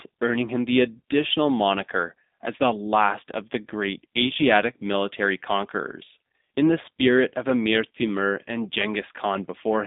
earning him the additional moniker as the last of the great Asiatic military conquerors, in the spirit of Amir Timur and Genghis Khan before